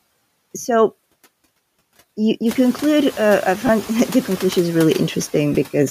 so you, you conclude uh, i found the conclusion is really interesting because